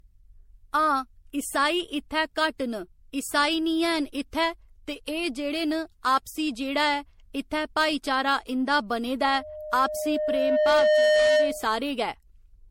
आं इसाई इत्थै घट्ट न इसाई निं है'न इत्थै ते एह् जेह्ड़े न आपसी जेह्ड़ा ऐ इत्थै भाईचारा इं'दा बने दा ऐ आपसी प्रेम भाव च रौहंदे सारे गै